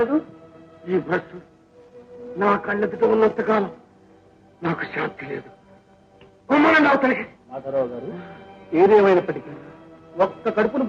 చెప్పలేదు ఈ బస్సు నా ఉన్నంత కాలం నాకు శాంతి లేదు పొమ్మనండి అవతలికి మాధవరావు గారు ఏదేమైనప్పటికీ ఒక్క కడుపును